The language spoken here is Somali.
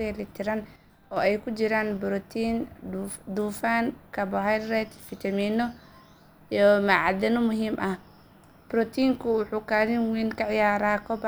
dheelitiran oo ay ku jiraan borotiin, dufan, karbohaydarayt, fiitamiino iyo macdano muhiim ah. Borotiinku wuxuu kaalin weyn ka ciyaaraa